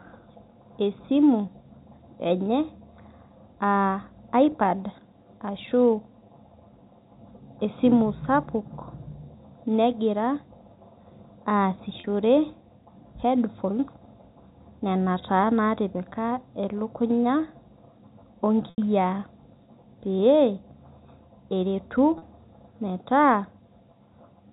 esimu enye, aa iPad ashu esimu sapuk, negira aasishore headphones nena taa natipika elukunya o inkiyaa pee eretu metaa